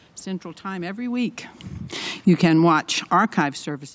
Central Time every week. You can watch archive services